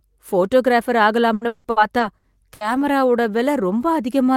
photographer ஆகலாம்னு பாத்தா கேமராவோட வெல ரொம்ப அதிகமா